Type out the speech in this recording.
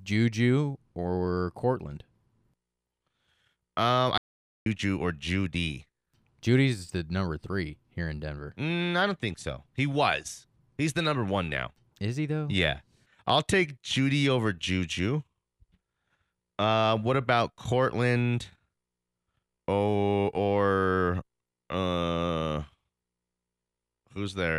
Juju or Courtland? Uh, I Juju or Jeudy. Jeudy's the number three here in Denver. Mm, I don't think so. He was. He's the number one now. Is he though? Yeah. I'll take Jeudy over Juju. Uh, what about Courtland? Oh, or uh, who's there?